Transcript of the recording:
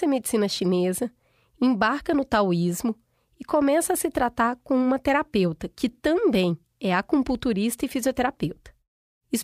a medicina chinesa, embarca no taoísmo e começa a se tratar com uma terapeuta, que também é acupunturista e fisioterapeuta. Isso